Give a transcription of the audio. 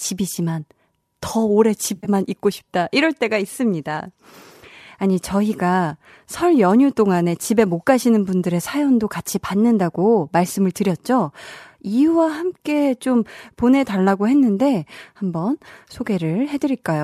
집이지만 더 오래 집에만 있고 싶다. 이럴 때가 있습니다. 아니, 저희가 설 연휴 동안에 집에 못 가시는 분들의 사연도 같이 받는다고 말씀을 드렸죠. 이유와 함께 좀 보내달라고 했는데 한번 소개를 해드릴까요?